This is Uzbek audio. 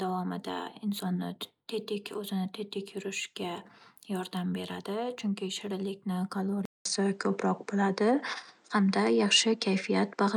davomida insonni tetik o'zini tetik yurishiga yordam baradi. Chunki shirinlikni kaloriyasi ko'proq bo'ladi hamda yaxshi kayfiyat